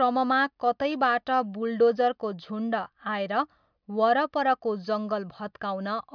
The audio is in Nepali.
क्रममा कतैबाट बुलडोजरको झुन्ड आएर वरपरको जङ्गल भत्काउन